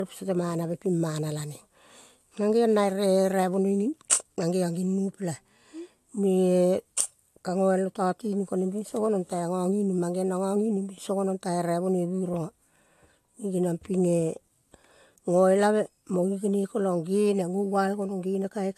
piso te te manave pimana laneng. Mang geong na ere raivoroi mang geong ngi nupla munge-e ka ngoialo tatining koneng binso gonong tai raivonoi bironga ngi geniong pinge ngoel ave mo gene kolang gene ngoval gonong gene